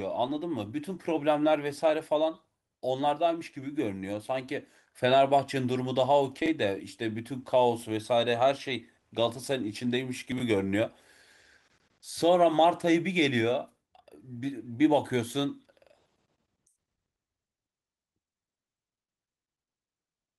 Anladın mı? Bütün problemler vesaire falan onlardaymış gibi görünüyor. Sanki Fenerbahçe'nin durumu daha okey de işte bütün kaos vesaire her şey Galatasaray'ın içindeymiş gibi görünüyor. Sonra Mart ayı bir geliyor. Bir, bir bakıyorsun